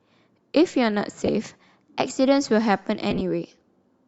if you're not safe accidents will happen anyway